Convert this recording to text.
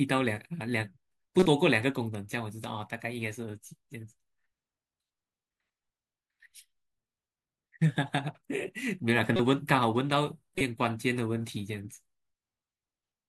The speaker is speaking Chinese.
到两啊两，不多过两个功能，这样我知道啊、哦大概应该是耳机这样子，哈哈没有啦可能问刚好问到一点关键的问题这样子，